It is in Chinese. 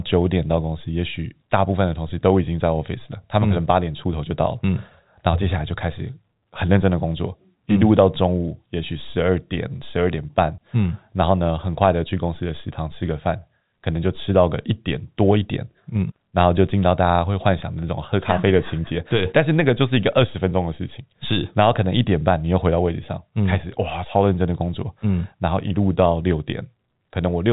九点到公司，也许大部分的同事都已经在 office 了。他们可能八点出头就到了，嗯，然后接下来就开始很认真的工作，一路到中午，也许十二点、十二点半，嗯，然后呢，很快的去公司的食堂吃个饭。可能就吃到个一点多一点，嗯，然后就进到大家会幻想的那种喝咖啡的情节，对。但是那个就是一个二十分钟的事情，是。然后可能一点半你又回到位置上，开始哇超认真的工作，嗯。然后一路到六点，可能我六